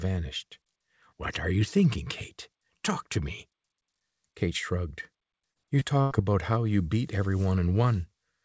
vanished. What are you thinking, Kate? Talk to me. Kate shrugged. You talk about how you beat everyone and won,